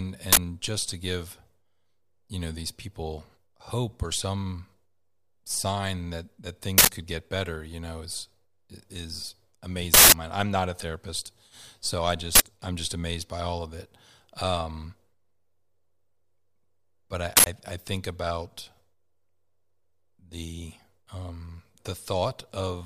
And, and just to give, you know, these people hope or some sign that, that things could get better, you know, is, is, amazing on mine. I'm not a therapist, so I just I'm just amazed by all of it. Um, but I, I, I, think about the um, the thought of